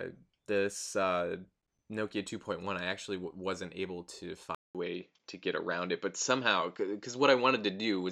this Nokia 2.1, I actually w- wasn't able to find a way to get around it. But somehow, because c- what I wanted to do was